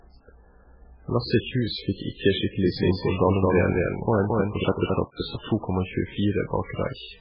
Lasse Kjus fikk ikke skikkelig sving på slalåmdelen, og endte på sjetteplass, 2,24 bak Raich.